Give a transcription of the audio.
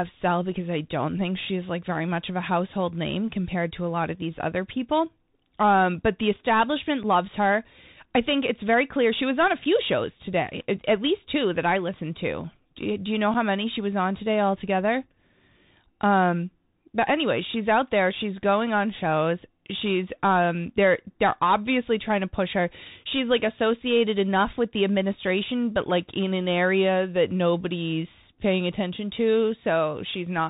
sell because I don't think she's like very much of a household name compared to a lot of these other people. Um, but the establishment loves her. I think it's very clear she was on a few shows today, at least two that I listened to. Do you, do you know how many she was on today altogether? Um, but anyway, she's out there, she's going on shows, she's um they're they're obviously trying to push her she's like associated enough with the administration but like in an area that nobody's paying attention to so she's not